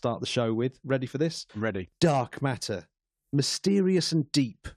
start the show with. Ready for this? Ready. Dark matter, mysterious and deep,